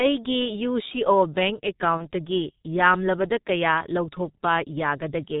ꯑꯩꯒꯤ U C O bank ꯑꯦꯀꯥꯎꯟꯇꯒꯤ ꯌꯥꯝꯂꯕꯗ ꯀꯌꯥ ꯂꯧꯊꯣꯛꯄ ꯌꯥꯒꯗꯒꯦ?